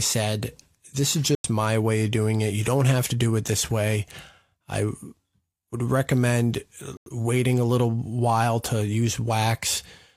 said, this is just my way of doing it. You don't have to do it this way. I would recommend uh, waiting a little while to use wax.